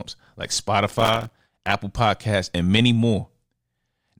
like Spotify, Apple Podcasts, and many more.